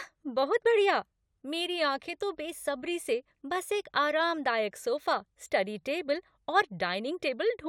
बहुत बढ़िया! मेरी आंखें तो बेसब्री से बस एक आरामदायक सोफा, स्टडी टेबल और डाइनिंग टेबल